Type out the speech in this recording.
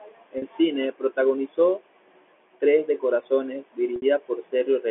En cine protagonizó "Tres de corazones" dirigida por Sergio